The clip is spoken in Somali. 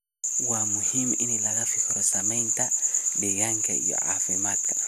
Waa muhiim in laga fikiro saamaynta deegaanka iyo caafimaadka.